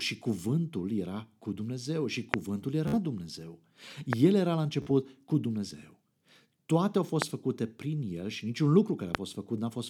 și cuvântul era cu Dumnezeu și cuvântul era Dumnezeu. El era la început cu Dumnezeu. Toate au fost făcute prin El și niciun lucru care a fost făcut n-a fost